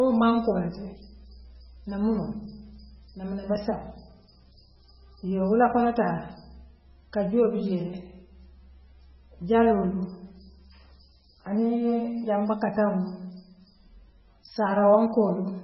woo man korote lemunoo lemuna messiŋoo yoo wulakono taal kajuwoo bijeele jaaberoo duŋ aniŋ jambakatanŋoo duŋ saata woŋkoo duŋ wool